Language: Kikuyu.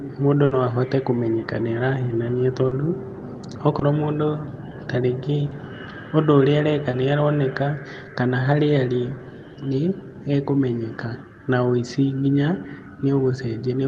mũndũ no ahote kũmenyenyeka nĩ arahenania tondũ okorwo mũndũ tarĩngĩũndũ ũrĩa areka nĩaroneka kana harĩ arĩ nĩ ekũmenyeka na ũĩcĩ nginya nĩũgũcenjia nĩ